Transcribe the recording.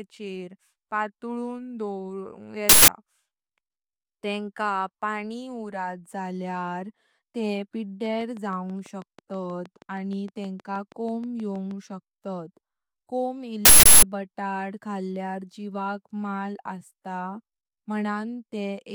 कपड्याचेर पाटुळुं दोवरा। तेंका पाणी उरत जाल्यार ते पिड्यार जाऊंग शकतात आनी तेंका कोम योंग शकतात। कोम इलेले बातत खाल्यार जीवन माल असता, मनन ते